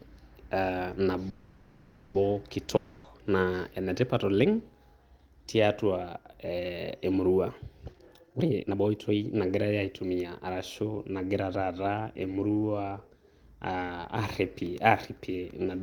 ah nabo kitok naa enetipata oleng tiatua eh emurua. Ore nabo oitoi nagirai aitumia arashu nagira taata emurua aarripie